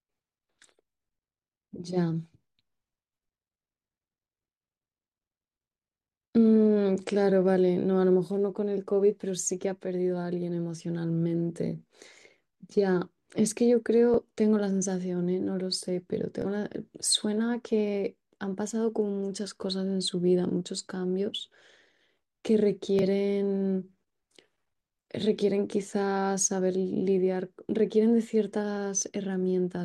ya. Mm, claro, vale, no, a lo mejor no con el COVID, pero sí que ha perdido a alguien emocionalmente. Ya, es que yo creo, tengo la sensación, ¿eh? No lo sé, pero tengo la... suena a que han pasado como muchas cosas en su vida, muchos cambios que requieren, requieren quizás saber lidiar, requieren de ciertas herramientas,